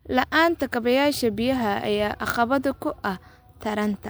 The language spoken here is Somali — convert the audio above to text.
La'aanta kaabayaasha biyaha ayaa caqabad ku ah taranta.